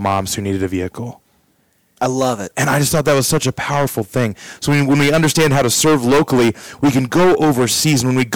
moms who needed a vehicle. I love it. And I just thought that was such a powerful thing. So when, we understand how to serve locally, we can go overseas. And when we